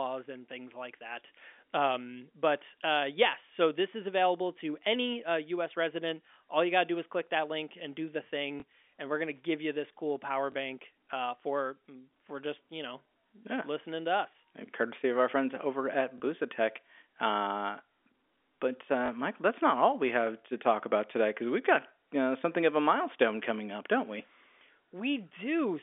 laws and things like that. Um, but uh, yes, so this is available to any US uh, resident. All you got to do is click that link and do the thing and we're gonna give you this cool power bank uh, for for just you know yeah. listening to us and courtesy of our friends over at Boosatech. Uh, but uh, Michael, that's not all we have to talk about today because we've got you know, something of a milestone coming up, don't we? We do.